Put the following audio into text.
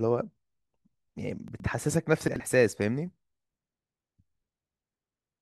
اللي هو يعني بتحسسك نفس الاحساس فاهمني